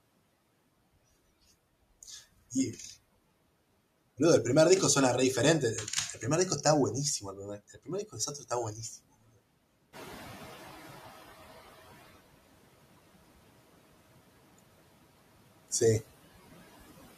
Y, boludo, el primer disco suena re diferente. El, el primer disco está buenísimo. El primer, el primer disco de Sastro está buenísimo, boludo. Sí.